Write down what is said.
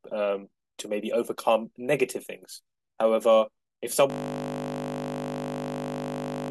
um to maybe overcome negative things. However, if someone